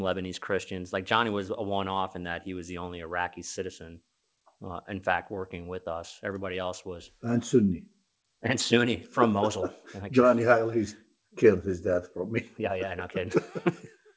Lebanese Christians. Like Johnny was a one-off in that he was the only Iraqi citizen, uh, in fact, working with us. Everybody else was and Sunni and Sunni from Mosul. Johnny Hiley's killed his dad from me. yeah, yeah, no kidding.